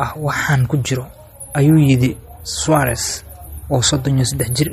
ah waxa aan ku jiro,” ayuu yidhi Suarez, oo sodon iyo sedax jir